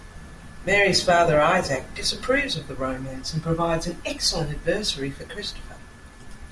Mary's father Isaac disapproves of the romance and provides an excellent adversary for Christopher.